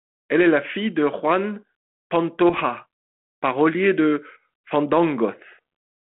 Elle est la fille de Juan Pantoja, parolier de fandangos.